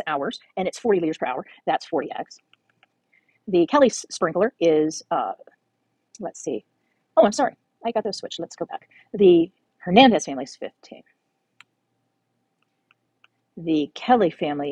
hours, and it's 40 liters per hour, that's 40X. The Kelly sprinkler is, uh, let's see, oh, I'm sorry, I got those switched. Let's go back. The Hernandez family is 15. The Kelly family